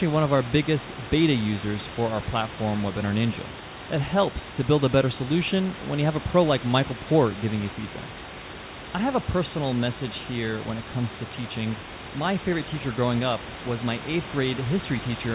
one of our biggest beta users for our platform, Webinar Ninja. It helps to build a better solution when you have a pro like Michael Port giving you feedback. I have a personal message here when it comes to teaching my favorite teacher growing up was my eighth grade history teacher,